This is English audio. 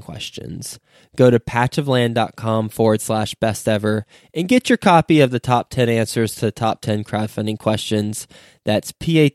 questions. Go to patchofland.com forward slash best ever and get your copy of the top 10 answers to the top 10 crowdfunding questions. That's P A